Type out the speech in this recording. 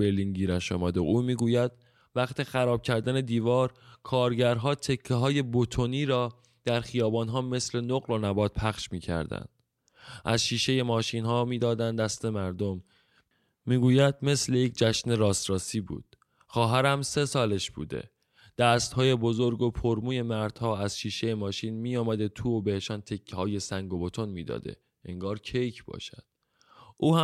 برلین گیرش آمده. او میگوید وقت خراب کردن دیوار کارگرها تکه های بتونی را در خیابان ها مثل نقل و نبات پخش می کردن. از شیشه ماشین ها می دادن دست مردم میگوید مثل یک جشن راستراسی بود خواهرم سه سالش بوده دست های بزرگ و پرموی مردها از شیشه ماشین می آمده تو و بهشان تکه های سنگ و بتون می داده. انگار کیک باشد او هم